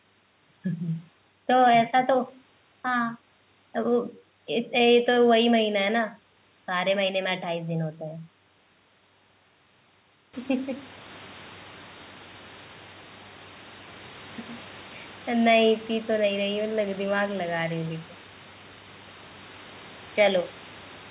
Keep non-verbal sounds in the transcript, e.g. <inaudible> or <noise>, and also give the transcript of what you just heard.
<laughs> तो ऐसा तो हाँ तो वो इस- ये तो वही महीना है ना सारे महीने में अट्ठाईस दिन होते हैं <laughs> नहीं इतनी तो नहीं रही हूँ लग दिमाग लगा रही हूँ देखो चलो